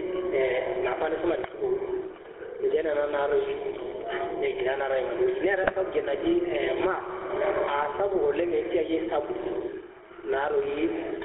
tesukul. Neetae naji maths naa subject sapuk